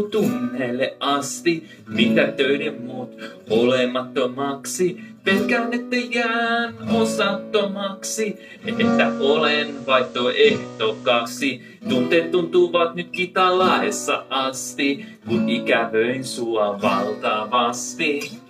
tunneelle asti, mitä töiden muut olemattomaksi. Pelkään, että jään osattomaksi, että olen vaihtoehto kaksi. Tunteet tuntuvat nyt kitalaessa asti, kun ikävöin sua valtavasti.